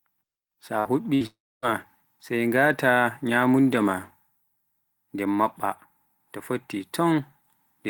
ta huɓɓi sai ngaata nyamundaa maa ndem maɓɓa, so foptii tom hey